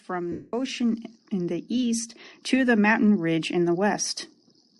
from ocean in the East to the mountain ridge in the West.